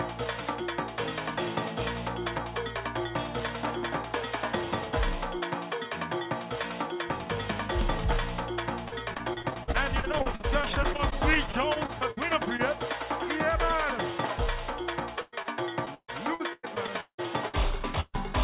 And you know the session must be Jones, cause we're not Yeah, man.